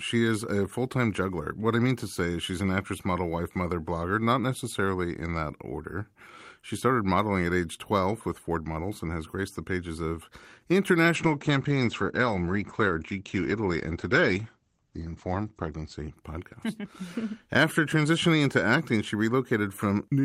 She is a full time juggler. What I mean to say is she's an actress, model, wife, mother, blogger, not necessarily in that order. She started modeling at age 12 with Ford Models and has graced the pages of international campaigns for Elle, Marie Claire, GQ Italy, and today the Informed Pregnancy podcast. After transitioning into acting, she relocated from New